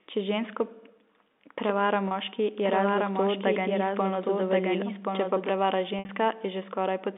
Če žensko prevara moški, je razlog to, da ga ni spolno zadovoljila, če pa prevara ženska, je že skoraj